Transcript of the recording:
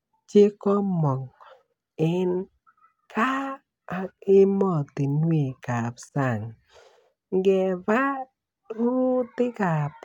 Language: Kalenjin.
chekomong gaa ak ematunwek kap sang ngepa arorutik kab